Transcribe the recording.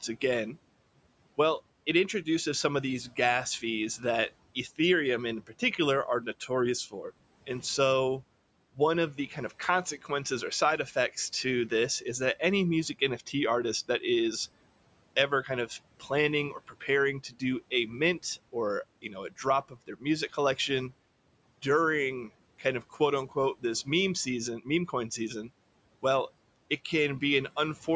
again well it introduces some of these gas fees that ethereum in particular are notorious for and so one of the kind of consequences or side effects to this is that any music nft artist that is ever kind of planning or preparing to do a mint or you know a drop of their music collection during kind of quote unquote this meme season, meme coin season, well, it can be an unfortunate